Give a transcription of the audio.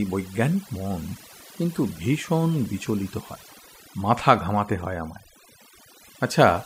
বৈজ্ঞানিক মন কিন্তু ভীষণ বিচলিত হয় মাথা ঘামাতে হয় আমায় আচ্ছা